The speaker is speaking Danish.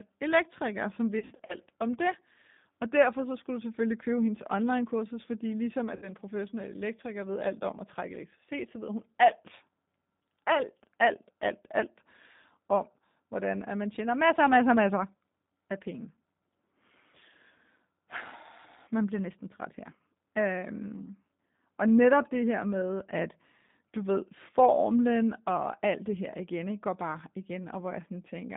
elektriker, som vidste alt om det. Og derfor så skulle du selvfølgelig købe hendes online-kursus, fordi ligesom at den professionelle elektriker ved alt om at trække elektricitet, så ved hun alt. Alt, alt, alt, alt om, hvordan at man tjener masser, masser, masser af penge. Man bliver næsten træt her. Øhm, og netop det her med, at du ved, formlen og alt det her igen, ikke, går bare igen, og hvor jeg sådan tænker,